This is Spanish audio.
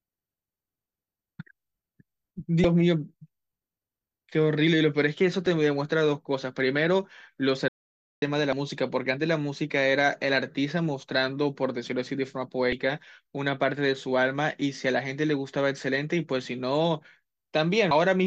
Dios mío, Qué horrible, y lo peor es que eso te demuestra dos cosas. Primero, lo servil tema de la música, porque antes la música era el artista mostrando, por decirlo así, de forma poética, una parte de su alma, y si a la gente le gustaba, excelente, y pues si no, también, ahora